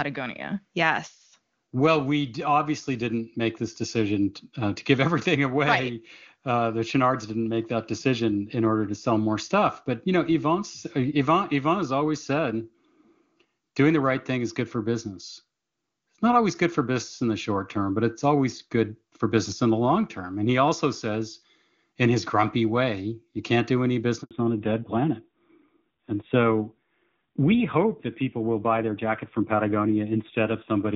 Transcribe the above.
Patagonia. Yes. Well, we d- obviously didn't make this decision t- uh, to give everything away. Right. Uh, the Chouinards didn't make that decision in order to sell more stuff. But you know, Yvon, uh, Yvon, Yvon has always said, doing the right thing is good for business. It's not always good for business in the short term, but it's always good for business in the long term. And he also says, in his grumpy way, you can't do any business on a dead planet. And so we hope that people will buy their jacket from Patagonia instead of somebody